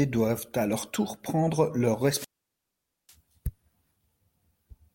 doivent à leur tour prendre leurs